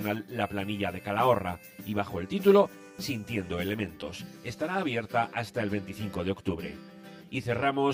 La Planilla de Calahorra y bajo el título Sintiendo Elementos. Estará abierta hasta el 25 de octubre y cerramos